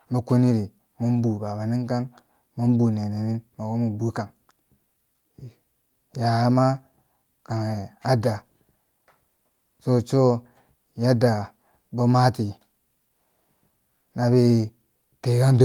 mo kweni ri mon b kwaama nin kang mwan bu nene nin moki mon b kang yayama kanghe adda, cho cho yadda bamati nabi tikan dor